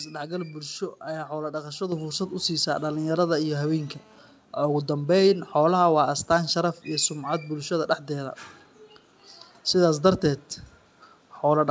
is-dhexgal bulsho ayay xoolo-dhaqashadu fursad u siisaa dhalinyarada iyo haweenka. Ugu dambayn, xoolaha waa astaan sharaf iyo sumcad bulshada dhexdeeda. Sidaas darteed,